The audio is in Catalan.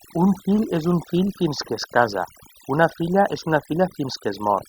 Un fill és un fill fins que es casa; una filla és una filla fins que es mor.